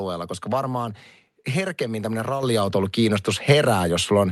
alueella, koska varmaan herkemmin tämmöinen kiinnostus herää, jos sulla on